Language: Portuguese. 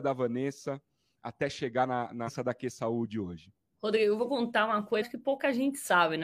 da Vanessa até chegar na, na, da Q Saúde hoje? Rodrigo, eu vou contar uma coisa acho que pouca gente sabe, né?